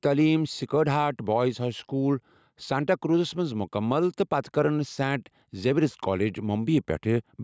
تٔعلیٖم Sacred Heart Boys High School, ساتٹا کروُزَس منٛز مُکمل تہٕ پتہٕ كرٕن سینٹ زیویئر کالیج، ممبئی پٮ۪ٹھہٕ